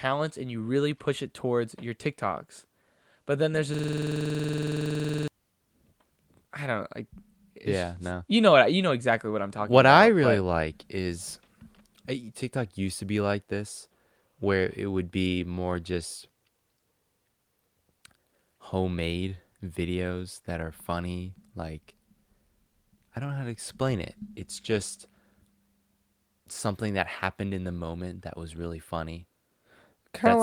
talents and you really push it towards your TikToks. But then there's this I don't know like yeah, no. You know what you know exactly what I'm talking what about. What I really like is TikTok used to be like this where it would be more just homemade videos that are funny. Like, I don't know how to explain it. It's just something that happened in the moment that was really funny Kinda